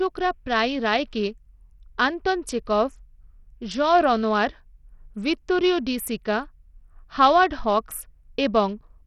প্রায়ই রায়কে Anton Chekhov, Jean Renoir, Vittorio De Sica, Howard Hawks এবং